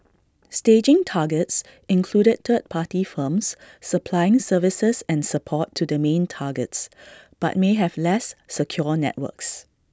staging targets included third party firms supplying services and support to the main targets but may have less secure networks